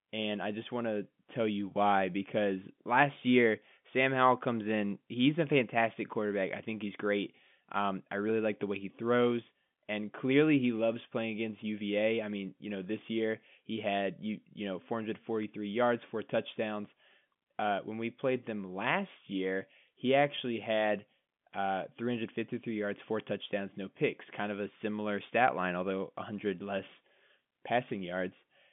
and I just want to tell you why. Because last year Sam Howell comes in. He's a fantastic quarterback. I think he's great. Um, I really like the way he throws. And clearly, he loves playing against UVA. I mean, you know, this year he had you you know 443 yards, four touchdowns uh, when we played them last year, he actually had uh, 353 yards, four touchdowns, no picks. Kind of a similar stat line, although 100 less passing yards.